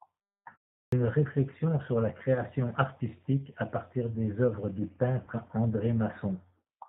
Une réflexion sur la création artistique à partir des œuvres du peintre André Masson.